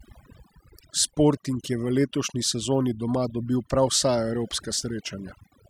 Sporting je v letošnji sezoni doma dobil prav vsa evropska srečanja.